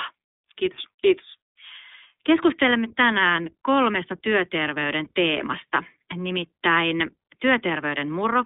Kiitos. Kiitos. Keskustelemme tänään kolmesta työterveyden teemasta, nimittäin työterveyden